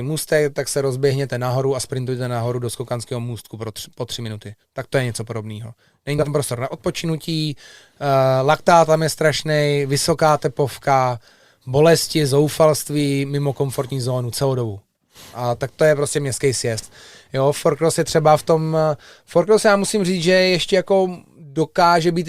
můstek, tak se rozběhněte nahoru a sprintujte nahoru do skokanského můstku pro tři, po tři minuty. Tak to je něco podobného. Není tam prostor na odpočinutí, uh, eh, laktát tam je strašný, vysoká tepovka, bolesti, zoufalství mimo komfortní zónu celou dobu. A tak to je prostě městský sjezd. Jo, Forkros je třeba v tom, eh, Forkros já musím říct, že ještě jako dokáže být